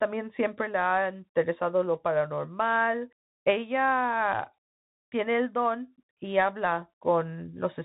también siempre le ha interesado lo paranormal. Ella tiene el don y habla con los